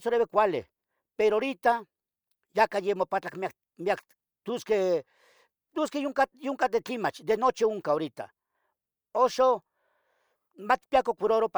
pasarivi cuali pero horita yaca yomopatlac tusqueh yuncah de tlimach de nochi oncah uxan maticpiyacan cuiraroh para